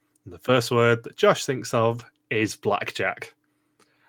And the first word that Josh thinks of is blackjack.